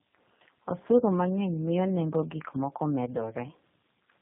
Osuru mang'eny miyo nengo gik moko medore.